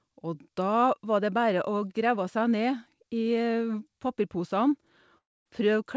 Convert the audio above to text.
Og da var det bare å grave seg ned i papirposene prøve